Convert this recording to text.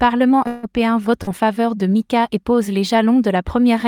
Parlement européen vote en faveur de MICA et pose les jalons de la première